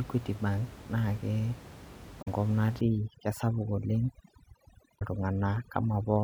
equity bank. naa ke tenkop natii kesapuk oleng, iltunganak anaa